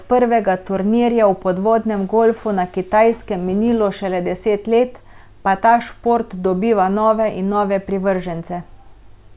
prvega turnirja v podvodnem golfu na Kitajskem minilo šele deset let, pa ta šport dobiva nove in nove privržence.